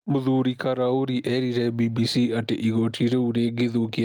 Mũthuri Karauri eerire BBC atĩ igooti rĩu rĩngĩthũkia